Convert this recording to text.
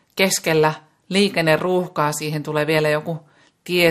keskellä liikenneruuhkaa siihen tulee vielä joku